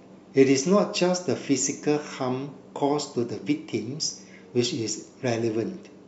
it is not just the physical harm caused to the victims which is relevant